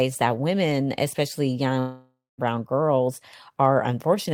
that women, especially young brown girls, are unfortunately